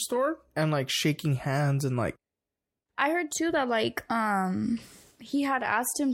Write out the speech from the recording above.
store and like shaking hands and like. I heard too that like, um, he had asked him